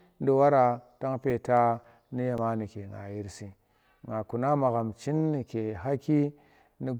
ye wora tang peeta yema nuke a yir si nga kuna magham kume chin nuke khaki nu